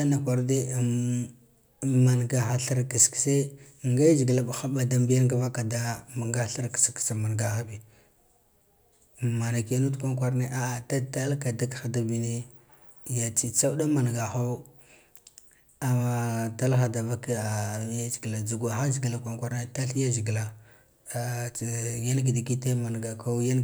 kwarude mungaha thir kiss kisse nga yazgila mɓahaɓa dam biyanka vaka da nga thir kiss kiss manahabi manaki yan mud kwaran kwarane da dalka dik ha da vine ya tsitsa uda mangaho adalha da vaka yazgila jhugwaha yazgila kwan kwarane tath yazgila tsa yan kadigete mangako yanka digite ah tsa yan kaɗigete mangako